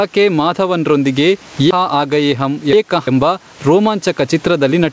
ಆಕೆ ಮಾಧವನ್ರೊಂದಿಗೆ ಯೇ ಕಹಾ ಆ ಗಯೇ ಹಮ್ ಎಂಬ ರೋಮಾಂಚಕ ಚಿತ್ರದಲ್ಲಿ